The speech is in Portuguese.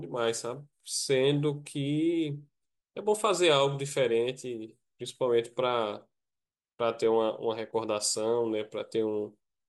demais, sabe? Sendo que é bom fazer algo diferente, principalmente para para ter uma, uma recordação, né? Para ter um